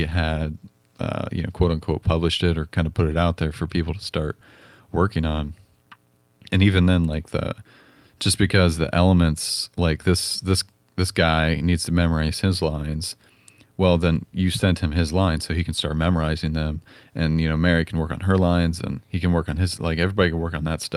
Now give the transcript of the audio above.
had uh, you know quote unquote published it or kind of put it out there for people to start working on. And even then, like the just because the elements like this this this guy needs to memorize his lines well then you sent him his lines so he can start memorizing them and you know mary can work on her lines and he can work on his like everybody can work on that